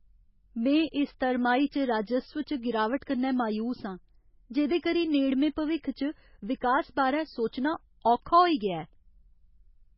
में इस तरमाही च राजस्व च गिरावट कन्नै मायूस आं, जेह्दे करी नेड़में भविक्ख च विकास बारै सोचना औखा होई गेआ ऐ।